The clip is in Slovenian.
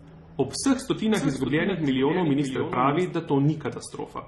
Ob vseh stotinah izgubljenih milijonov minister pravi, da to ni katastrofa.